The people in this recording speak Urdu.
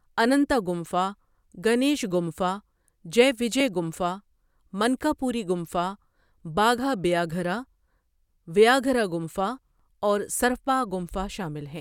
اننتا گمفا، گنیش گمفا، جے وجے گمفا، منکاپوری گمفا، باگھا بیاگھرا ویاگرا گمفا اور سرپا گمفا شامل ہیں۔